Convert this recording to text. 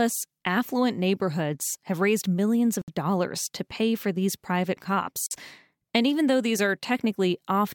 us affluent neighborhoods have raised millions of dollars to pay for these private cops. And even though these are technically off